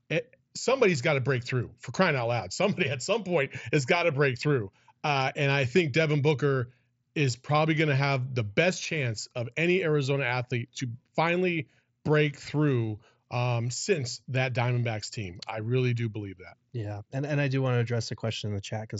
It, eh, somebody's got to break through for crying out loud. Somebody at some point has got to break through. Uh, and I think Devin Booker is probably going to have the best chance of any Arizona athlete to finally break through um, since that Diamondbacks team. I really do believe that. Yeah, and and I do want to address a question in the chat because